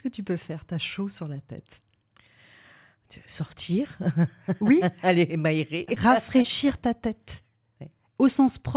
que tu peux faire T'as chaud sur la tête. Sortir. Oui. Aller Rafraîchir ta tête. Au sens propre,